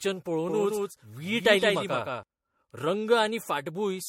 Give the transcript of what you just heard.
Kitchen पळोवनूच वीट आयली म्हाका. रंग आनी फाटभुंय